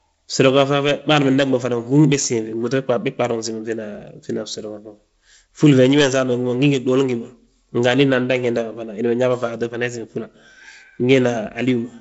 bâan bindaŋ bég fana gbúŋ bég siim fi gbúuta bég bà ruŋ siim fina fsuruga fommu. Fúli fe ñi ma nsaanti bommu ngi hú ma ngí ngi gduulu gí ma, nga anínna andaŋ hiindi ma fana, hi binyaa bo faatu fana he siim fúla. Gbiina alíw